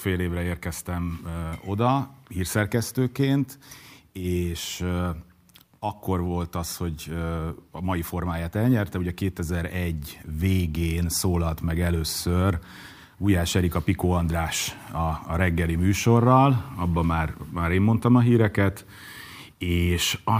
fél évre érkeztem oda hírszerkesztőként, és akkor volt az, hogy a mai formáját elnyerte, ugye 2001 végén szólalt meg először Ujás Erika Pikó András a, a reggeli műsorral, abban már, már én mondtam a híreket, és